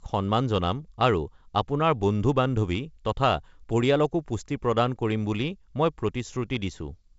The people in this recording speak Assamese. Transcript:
সন্মান জনাম আৰু আপোনাৰ বন্ধু-বান্ধৱী তথা পৰিয়ালকো পুষ্টি প্ৰদান কৰিম বুলি মই প্ৰতিশ্ৰুতি দিছো।